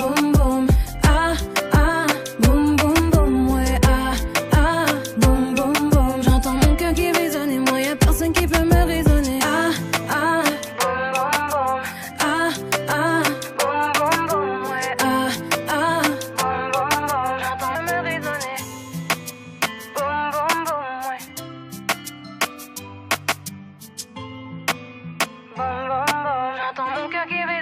J'entends mon cœur qui